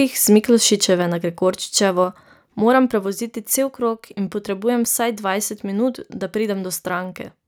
z Miklošičeve na Gregorčičevo, moram prevoziti cel krog in potrebujem vsaj dvajset minut, da pridem do stranke.